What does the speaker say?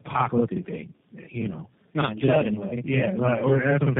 apocalyptic thing, you know. Not in the, Chud anyway. Yeah, like, or that's what I'm